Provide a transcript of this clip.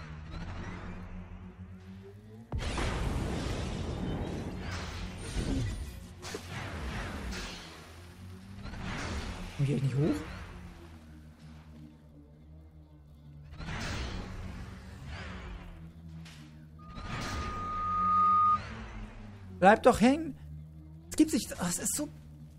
Bleib doch hängen. Es gibt sich... Oh, es ist so...